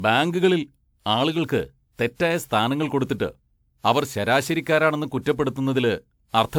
ബാങ്കുകളിൽ ആളുകൾക്ക് തെറ്റായ സ്ഥാനങ്ങൾ കൊടുത്തിട്ട് അവർ ശരാശരിക്കാരാണെന്ന് കുറ്റപ്പെടുത്തുന്നതില് അർത്ഥമില്ല.